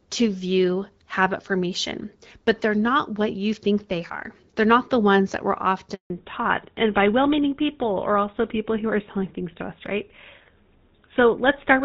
to view habit formation, but they're not what you think they are. They're not the ones that we're often taught, and by well meaning people or also people who are selling things to us, right? So let's start